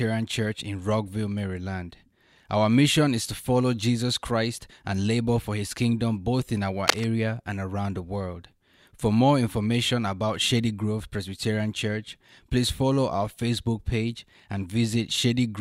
Church in Rockville, Maryland. Our mission is to follow Jesus Christ and labor for his kingdom both in our area and around the world. For more information about Shady Grove Presbyterian Church, please follow our Facebook page and visit